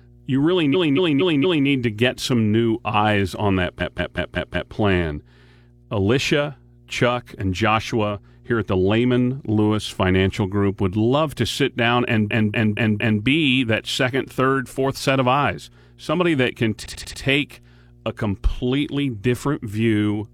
you really need to get some new eyes on that plan. Alicia, Chuck, and Joshua here at the Lehman Lewis Financial Group would love to sit down and be that second, third, fourth set of eyes. Somebody that can take a completely different view